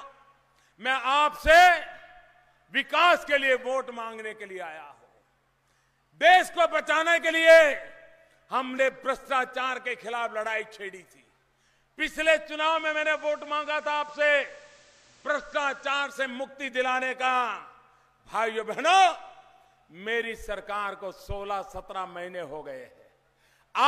मैं आपसे विकास के लिए वोट मांगने के लिए आया हो देश को बचाने के लिए हमने भ्रष्टाचार के खिलाफ लड़ाई छेड़ी थी पिछले चुनाव में मैंने वोट मांगा था आपसे भ्रष्टाचार से मुक्ति दिलाने का भाइयों बहनों मेरी सरकार को 16-17 महीने हो गए हैं